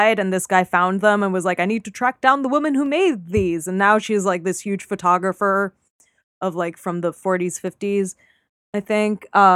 and this guy found them and was like, "I need to track down the woman who made these." And now she's like this huge photographer of like from the 40s, 50s, I think.